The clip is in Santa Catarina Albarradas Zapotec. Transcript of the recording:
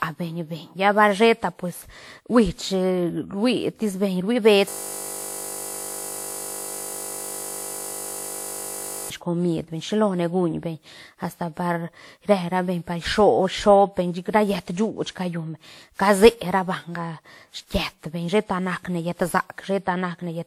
kiabeñ beñ lla bal sheta pues huish ruitis beñ rui beets scomid beñ shi lone guñ beñ asta par re ra beñ par shoo- shoop beñ chic ra yët shuuch callun beñ casee ra banga skiët beñ sheta nac ne yët sac sheta nac ne yët